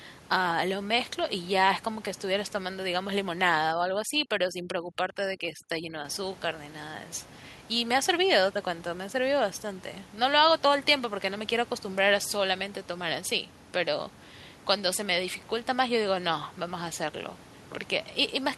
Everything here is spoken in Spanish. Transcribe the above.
ah, lo mezclo y ya es como que estuvieras tomando, digamos, limonada o algo así, pero sin preocuparte de que está lleno de azúcar ni nada de eso. Y me ha servido, te cuento, me ha servido bastante. No lo hago todo el tiempo porque no me quiero acostumbrar a solamente tomar así, pero cuando se me dificulta más, yo digo, no, vamos a hacerlo. Porque, y, y más